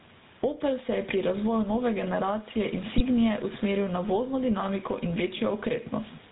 Opel se je pri razvoju nove generacije insignie usmeril na vozno dinamiko in večjo okretnost.